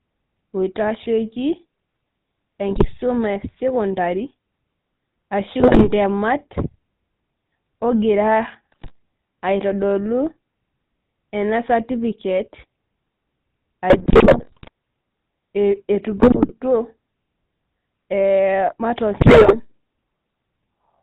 oitasheki enkisuma e secondary ashu ntemeta ogira aitodolu ena certificate ajo etupukutuo matokeo